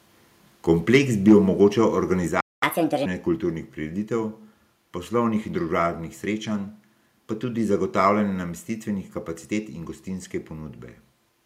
Kompleks bi omogočal organizacijo in trženje kulturnih prireditev, poslovnih in družabnih srečanj, pa tudi zagotavljanje namestitvenih kapacitet in gostinske ponudbe.